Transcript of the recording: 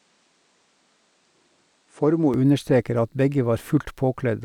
Formoe understreker at begge var fullt påkledd